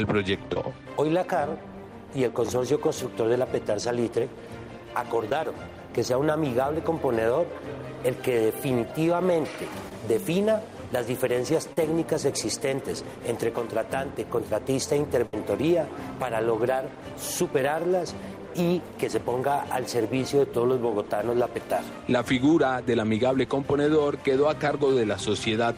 el proyecto. Hoy la CAR y el consorcio constructor de la Petar Salitre acordaron que sea un amigable componedor el que definitivamente defina las diferencias técnicas existentes entre contratante, contratista e interventoría para lograr superarlas y que se ponga al servicio de todos los bogotanos la petar. La figura del amigable componedor quedó a cargo de la Sociedad